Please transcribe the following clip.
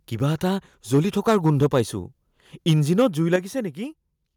কিবা এটা জ্বলি থকাৰ গোন্ধ পাইছোঁ। ইঞ্জিনত জুই লাগিছে নেকি?